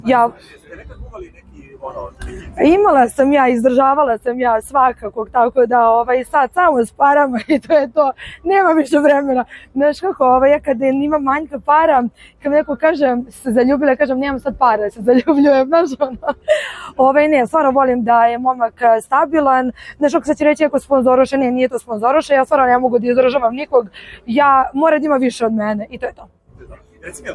Ja... Jeste nekad Imala sam ja, izdržavala sam ja svakakog, tako da ovaj, sad samo s parama i to je to, nema više vremena. Znaš kako, ovaj, ja kada imam manjka para, kad neko kaže se zaljubila, kažem nemam sad para da se zaljubljujem, znaš ono. Ovaj, ne, stvarno volim da je momak e, stabilan, znaš kako sad će reći ako sponzoroše, ne, nije to sponzoroše, ja stvarno ne mogu da izdržavam nikog, ja mora da ima više od mene i to je to. Reci mi, ja